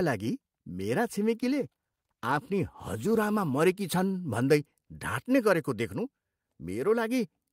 लागि मेरा छिमेकीले आफ्नी हजुरआमा मरेकी छन् भन्दै ढाट्ने गरेको देख्नु मेरा लागि